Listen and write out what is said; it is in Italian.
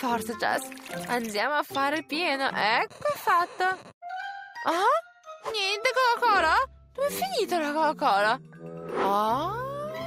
Forza, Jess, andiamo a fare pieno. Ecco fatto. Ah? Niente Coca-Cola? Dove è finita la Coca-Cola? Ah?